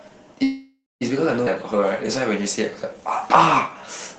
it's because I know that about her right that's why when she say right I was like uh ah